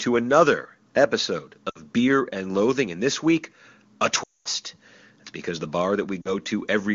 to another episode of Beer and Loathing. And this week, a twist. That's because the bar that we go to every